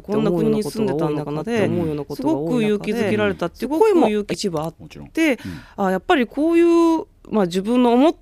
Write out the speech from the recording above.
こんな国に住んでたのかなって思うようなことが多い中で、うん、すごく勇気づけられたっていう声も一部あって、うん、あやっぱりこういうまあ、自分の思っ